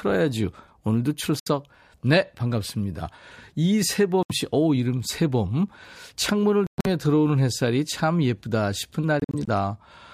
틀어야지 오늘도 출석. 네, 반갑습니다. 이세범 씨, 오, 이름 세범. 창문을 통해 들어오는 햇살이 참 예쁘다 싶은 날입니다.